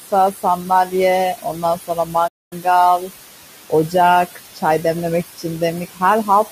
masa, sandalye, ondan sonra mangal, ocak, çay demlemek için demlik her halt